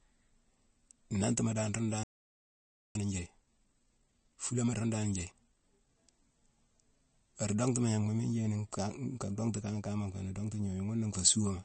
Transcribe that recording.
nnantima dan rune dan njéye, fuulama rune dan yéye. Bari donghtuma gnanghma mine njéye ni-nkan-n-nka donghtu kan kamma nfé ni donghtu gnoju, ghuna nfé suuama,